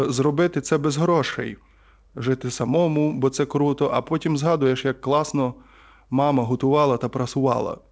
зробити це без грошей, жити самому, бо це круто, а потім згадуєш, як класно мама готувала та прасувала.